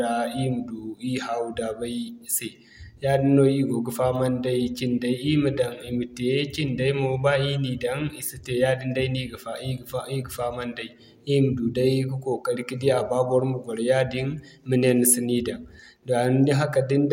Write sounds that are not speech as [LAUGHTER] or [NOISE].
ir ma du ir haawu-daabay se. Yaadin no ir go ga fahamay day cinday ir ma daŋ i ma te, cinday mo ba ir na i daŋ, i si te yaadin day no ir ga fahamay day. Ir ma du day ka kookari ka di a ba bor ma gwaro yaadin ma ne ni si ni daŋ [UNINTELLIGIBLE] din